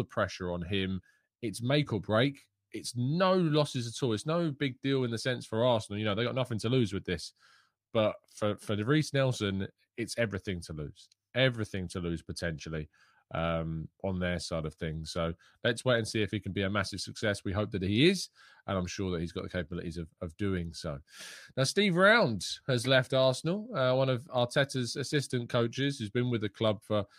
the pressure on him. It's make or break it's no losses at all. It's no big deal in the sense for Arsenal. You know, they got nothing to lose with this. But for for Reiss Nelson, it's everything to lose. Everything to lose potentially um, on their side of things. So let's wait and see if he can be a massive success. We hope that he is, and I'm sure that he's got the capabilities of, of doing so. Now, Steve Round has left Arsenal, uh, one of Arteta's assistant coaches, who's been with the club for